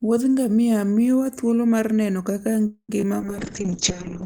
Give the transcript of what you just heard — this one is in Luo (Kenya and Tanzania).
Wuodh ngamia miyowa thuolo mar neno kaka ngima mar thim chalo.